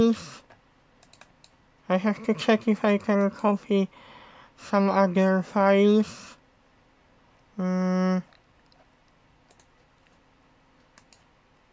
I have to check if I can copy some other files. Mm.